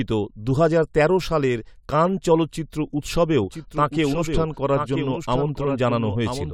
দুহাজার তেরো সালের কান চলচ্চিত্র উৎসবেও তাঁকে অনুষ্ঠান করার জন্য আমন্ত্রণ জানানো হয়েছিল।